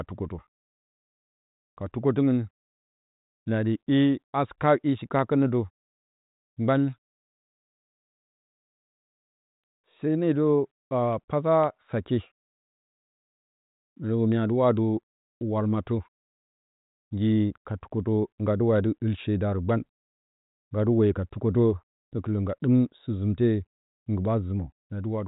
fukətə ka tukotiu eh i shi kakə nə də gbau se ne də ka paa-pasa sake ə mua də watɨ walwatə ngi katukotə nga dɨ usa də ul she darə ngban nga dɨ woyə ka dokətə gokitə nga dɨm sɨzimte nguɓa zimə myadɨ watɨ